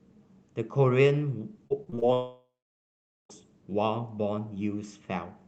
the Korean won while bond yields fell